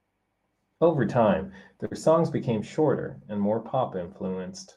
Over time, their songs became shorter and more pop-influenced.